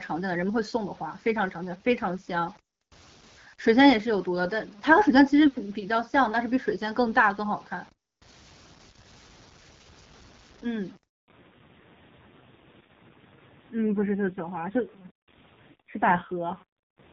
常见的，人们会送的花，非常常见，非常香。水仙也是有毒的，但它和水仙其实比较像，但是比水仙更大更好看。嗯嗯，不是绣球花，就是百合